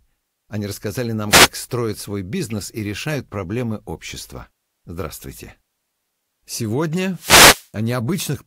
Они рассказали нам, как строят свой бизнес и решают проблемы общества. Здравствуйте. Сегодня о необычных